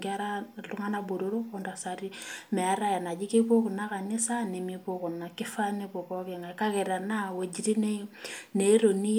nkera iltung'anak botorok, ontasati. Meeta enaji kepuo kuna kanisa nemepuo kuna. Kifaa nepuo pooking'ae. Kake tenaa wuojiting' netonii